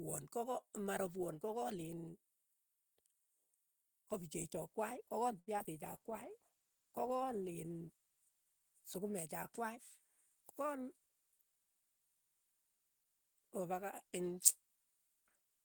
rapwon, ko koo marapwoon, ko kool iin kapichek cha kwai, ko kool piasiik cha kwai, ko kool iin sukumek cha kwai, ko kkol ovaca iin mmch